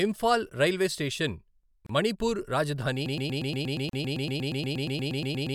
Imphal railway station, Manipur Rajdhani railway